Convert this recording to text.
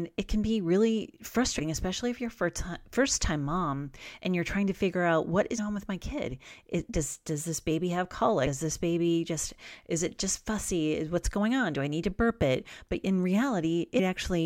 it can be really frustrating, especially if you're first time mom and you're trying to figure out what is on with my kid. It, does, does this baby have colic? Does this baby just, is it just fussy? What's going on? Do I need to burp it? But in reality, it actually